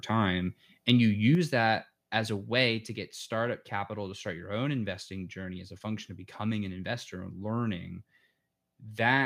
time and you use that as a way to get startup capital to start your own investing journey as a function of becoming an investor and learning that